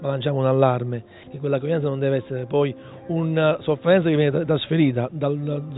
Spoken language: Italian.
ma lanciamo un allarme che quell'accoglienza non deve essere poi una sofferenza che viene trasferita dalla